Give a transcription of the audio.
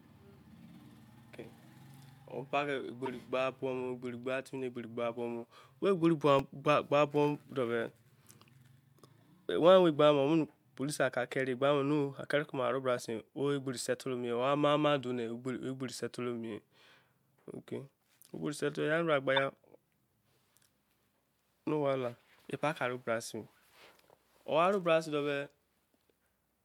fia oyi fia me-lei fia omene pa-pa ozoru-a lei fia. paity kpo larde kpo lei fia omrne ke ozoru-a miemie ye sei fia. lei fia kense ma kobe-ejo rice ke tuwo lei sei ekpo cala tubo emene ene